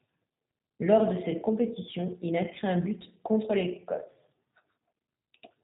Lors de cette compétition, il inscrit un but contre l'Écosse.